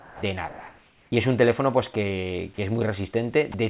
de nada. Y es un teléfono pues que es muy resistente. De